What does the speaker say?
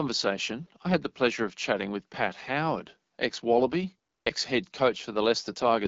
conversation, I had the pleasure of chatting with Pat Howard, ex Wallaby, ex head coach for the Leicester Tigers